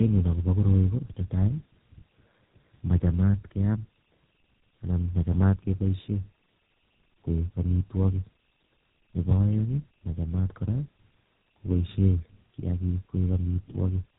akobo koroi ko netai machamat keam anan machamat ke boishei koik amitwokik nebo aeng ko machamat kobisei kiyakik koik amitwokik